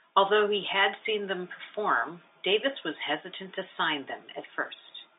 Although he had seen them perform, Davis was hesitant to sign them at first.